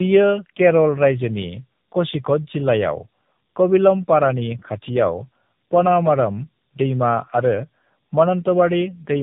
बियो केरल रायजोनि क'झीकड जिलायाव कविलम्पारानि खाथियाव पनामारम दैमा आरो मनंतवाडी